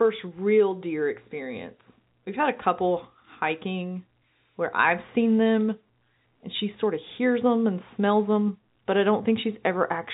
first real deer experience. We've had a couple hiking where I've seen them, and she sort of hears them and smells them, but I don't think she's ever